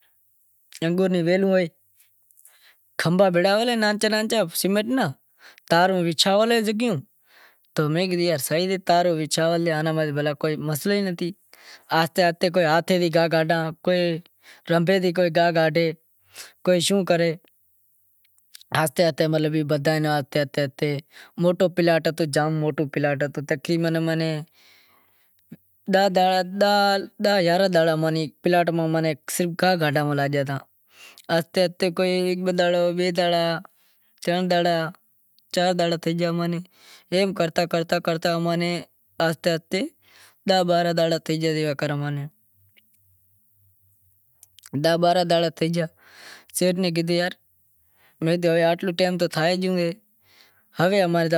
انگور روں ویلوں ہوئیں، کھنبھا ننکا ننکا بھیگا ہوئیں تاروں وچھایل ہوئیں میں کیدہو ای کوئی مسئلا ئی نتھی آہستے آہستے ہاتھے گاہ کاڈھاں کوئی رنبے تھیں گاہ کاڈھے کوئی شوں کرے آہستے آہستے بدہا گاہ کاڈہیں، موٹو پلاٹ ہتو تقریبن منیں، داہ یارنہں دہڑا پلاٹ ماں گاہ کڈہنڑ لگا، آہستے آہستے امیں داہ بارنہں دہاڑا تھے گیا داہ بارنہں دہاڑ اتھی گیا تو میں سیٹھ یں کہیو کہ یار اتلو ٹیم تھائے گیو اے ہوے